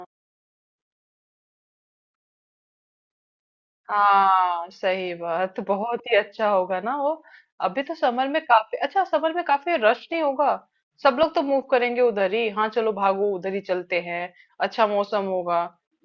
हाँ सही बात बहुत ही अच्छा होगा ना वो अभी तो समर में काफी अच्छा समर में काफी रश नहीं होगा सब लोग तो मूव करेंगे उधर ही हाँ चलो भागो उधर ही चलते हैं अच्छा मौसम होगा